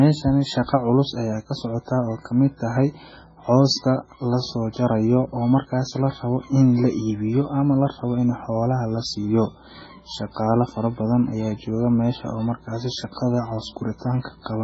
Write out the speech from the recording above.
Meeshani shaqa culus ayaa ka socotaa oo kamid tahay cowska lasoo jarayo oo markaas la rabo in la iibiyo ama la rabo ini xoolaha la siiyo ,shaqaala fara badan ayaa jooga meesha oo markaasi shaqada cows guritaanka